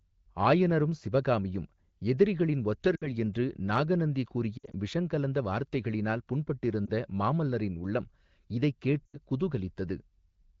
ஆயனரும் சிவகாமியும் எதிரிகளின் ஒற்றர்கள் என்று நாகநந்தி கூறிய விஷங்கலந்த வார்த்தைகளினால் புண்பட்டிருந்த மாமல்லரின் உள்ளம் இதைக் கேட்டுக் குதூகலித்தது.